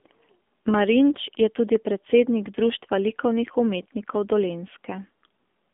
Marinč je tudi predsednik Društva likovnih umetnikov Dolenjske.